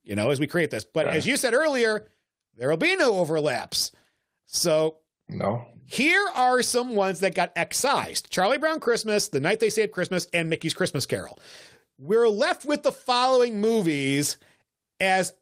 you know, as we create this. But as you said earlier, there will be no overlaps. So, no. Here are some ones that got excised Charlie Brown Christmas, The Night They Saved Christmas, and Mickey's Christmas Carol we're left with the following movies as